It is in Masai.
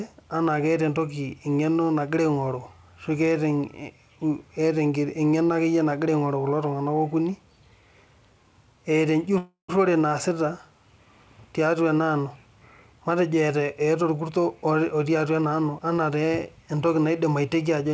a knowledge there are looking for or there is a skill they are looking for as they are doing a research in this wheat let's say there is a pest in this wheat as something I can guess they are doing let's say a pesticide is needed in